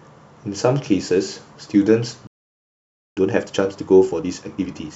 in some cases students don't have the chance to go for these activities